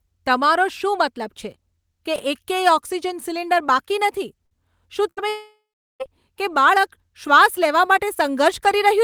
તમારો શું મતલબ છે કે એકેય ઓક્સિજન સિલિન્ડર બાકી નથી? શું તમે કે બાળક શ્વાસ લેવા માટે સંઘર્ષ કરી રહ્યું